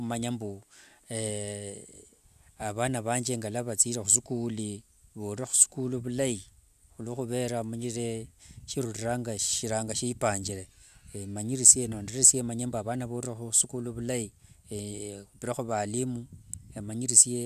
khumanya mbu, avana vange ngilwa vathire khusikuli, ovorere khusikuli vulai, khuluokhuvera omanyire, shiruriranga sishiranga sipanjire, manyiririsie nonderesie manye mbu avana vorere khwisikuli vulai khupirekho valimu vamanyirisie